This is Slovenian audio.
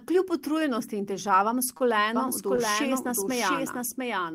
kljub utrujenosti in težavam s kolenom do ušes nasmejana.